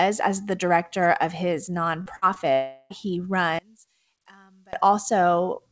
as the director of his nonprofit he runs, um, but also